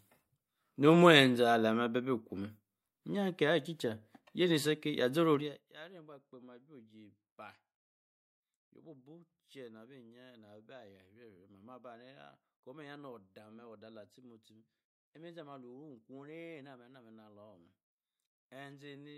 nonu eze. alah-mi-ibi. abi kuu mme. inyaha. akíah. ayi ichincha. yeeh. ni-si aki yah roro-riya. kpeem aju oji-epa. yi-ibu tíe iyia, mamoh. aba hani-ni. kor mme yaah nor-oda mme. ala tie ni-mosti mme. imaȝi ame alu-huun. ikun nee-na mme. na-ame na lor. mme. eze enni.